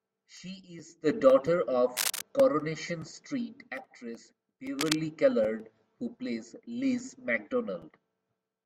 She is the daughter of "Coronation Street" actress, Beverley Callard, who plays Liz McDonald.